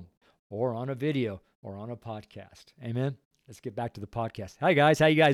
or on a video or on a podcast. Amen. Let's get back to the podcast. Hi guys, how you guys